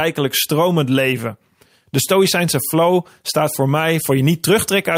rijkelijk stromend leven. De Stoïcijnse flow staat voor mij voor je niet terugtrekken